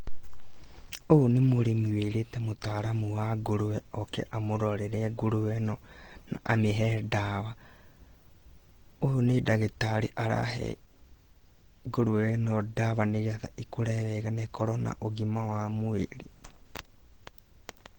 Ũyũ nĩ mũrĩmi wĩrĩte mũtaaramu wa ngũrũwe oke amũrorere ngũrũwe ĩno amĩhe ndawa. Ũyũ nĩ ndagĩtarĩ arahe ngũrũwe ĩno ndawa nĩ getha ĩkũre wega na ĩkorwo na ũgima wa mwĩrĩ.